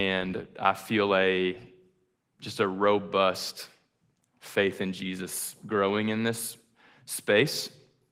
And I feel a, just a robust faith in Jesus growing in this space